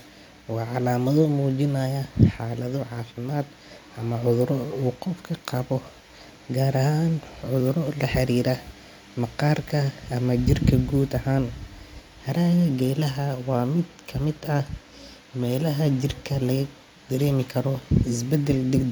wa calamado mujinaya xalado cafimad ama cuduro uu gofka qawo, gaar ahan cuduro laharira magarka ama jirka lahariro, haaraga gelaha wa kamid ah melaha jirka lagadaremikaro isbadal dagdag